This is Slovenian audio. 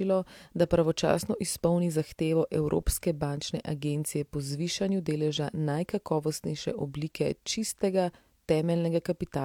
da pravočasno izpolni zahtevo Evropske bančne agencije po zvišanju deleža najkakovostnejše oblike čistega temeljnega kapitala